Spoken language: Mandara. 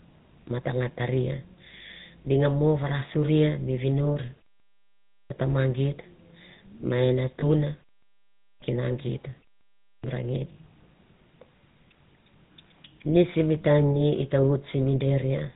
ma ta nga taria di nga mo varasuri mi vinur tama gite ma e natuna kina gita rangit ni simi taim ni i ta otie simi deri